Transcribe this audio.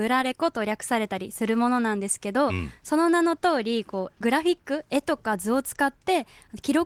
ラレコと略されたりするものなんですけど、うん、その名の通りこりグラフィック絵とか図を使って記録